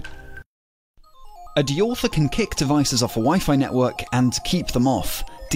A deauthor can kick devices off a Wi-Fi network and keep them off.